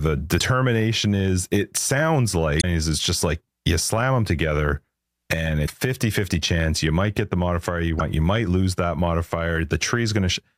the determination is. It sounds like, understanding, is it's just like you slam them together and 50 50 chance you might get the modifier you want, you might lose that modifier. The tree's going to. Sh-